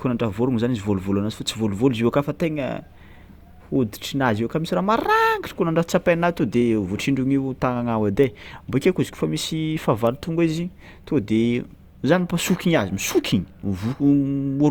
kôa nandraha vôrogno zany izy vôlovôlonazy fo tsy vôlovôlo izy io aka fa tegna hoditrinazy io aka misy raha marangitry kôa nandraha tsapainà to de voatsindron'io tàgnanao edy ai, bakeo kôa izy kaofa misy fahavalo tonga izy to de zany pasoky ny azy misokigny mivoho